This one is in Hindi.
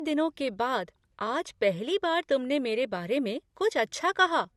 दिनों के बाद आज पहली बार तुमने मेरे बारे में कुछ अच्छा कहा।